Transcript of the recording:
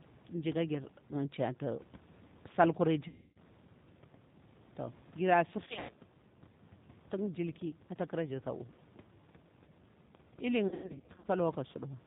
nzi kajir nchiti salkurijiri. toh jira sifiya tin jilki ata ƙarajiri kahu. Eli ngani ka palwa ka suɗuwa,